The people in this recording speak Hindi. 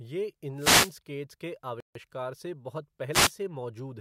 ये इनलाइन स्केट्स के आविष्कार से बहुत पहले से मौजूद